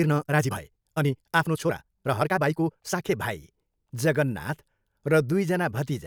तिर्न राजी भए अनि आफ्नो छोरा र हर्का बाईको साक्खे भाइ जगन्नाथ र दुईजना भतिजा,